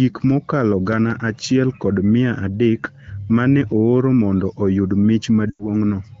gik mokalo gana achie kod mia adek ma ne ooro mondo oyud mich maduong’no,